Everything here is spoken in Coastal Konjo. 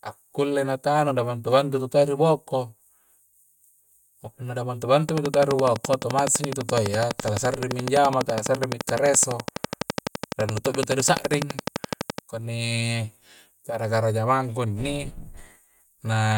Akulle na tanung na bantu-bantu tu taue riboko punna na bantu-bantu intu taue ri boko otomatis injo tu toaya tala sa'ringmi anjama tala sa'ringmi akkareso rennu to intu di sa'ring kunni gara-gara jamangku inni na